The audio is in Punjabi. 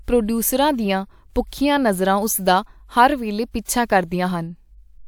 ਪ੍ਰੋਡੀਊਸਰਾਂ ਦੀਆਂ ਭੁੱਖੀਆਂ ਨਜ਼ਰਾਂ ਉਸ ਦਾ ਹਰ ਵੇਲੇ ਪਿੱਛਾ ਕਰਦੀਆਂ ਹਨ.